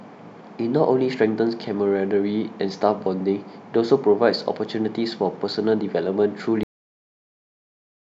it not only strengthens camaraderie and staff bonding it also provides opportunities for personal development through